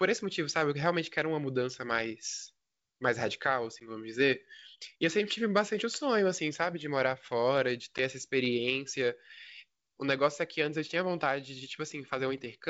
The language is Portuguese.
por esse motivo, sabe? Eu realmente quero uma mudança mais. Mais radical, assim, vamos dizer. E eu sempre tive bastante o sonho, assim, sabe? De morar fora, de ter essa experiência. O negócio é que antes eu tinha vontade de, tipo assim, fazer um